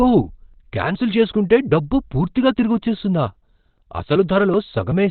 cancel చేసుకుంటే డబ్బు పూర్తిగా తిరిగొచ్చేస్తుందా, అసలు ధరలో సగమే